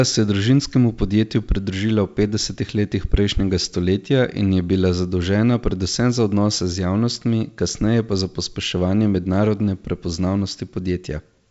se je družinskemu podjetju pridružila v petdesetih letih prejšnjega stoletja in bila zadolžena predvsem za odnose z javnostmi, kasneje pa za pospeševanje mednarodne prepoznavnosti podjetja.